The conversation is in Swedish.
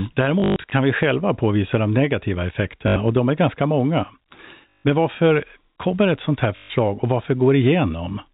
Däremot kan vi själva påvisa de negativa effekterna och de är ganska många. Men varför kommer ett sånt här förslag och varför går det igenom?